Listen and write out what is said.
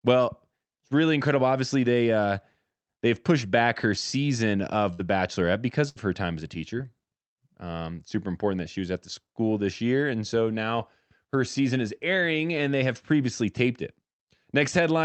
Well, it's really incredible. Obviously, they uh, they've pushed back her season of The Bachelorette because of her time as a teacher. Um, super important that she was at the school this year. And so now her season is airing and they have previously taped it. Next headline